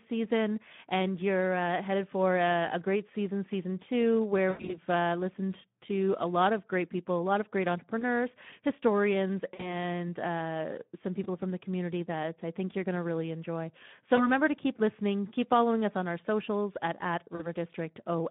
season. And you're uh, headed for a, a, great season, season two, where we've uh, listened to a lot of great people, a lot of great entrepreneurs, historians, and uh, some people from the community that I think you're going to really enjoy. So remember to keep listening, keep following us on our socials at, at River District